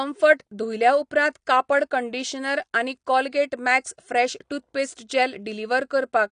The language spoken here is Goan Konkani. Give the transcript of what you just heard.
कम्फर्ट धुयल्या उपरांत कापड कंडीशनर आनी Colgate max fresh toothpaste gel deliver करपाक